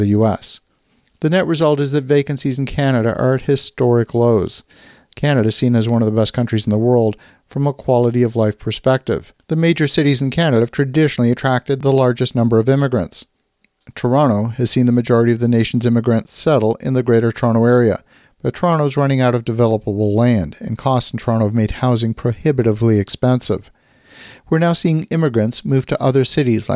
the U.S. The net result is that vacancies in Canada are at historic lows. Canada, seen as one of the best countries in the world, from a quality of life perspective. The major cities in Canada have traditionally attracted the largest number of immigrants. Toronto has seen the majority of the nation's immigrants settle in the Greater Toronto Area, but Toronto is running out of developable land, and costs in Toronto have made housing prohibitively expensive. We're now seeing immigrants move to other cities like